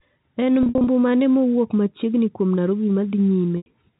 En mbu mbu mane mowuok machiegni kuom narobi madhi nyime